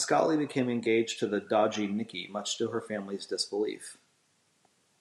Pascalle becomes engaged to the dodgy Nicky much to her family's disbelief.